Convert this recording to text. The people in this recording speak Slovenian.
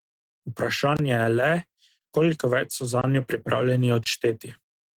Vprašanje je le, koliko več so zanjo pripravljeni odšteti.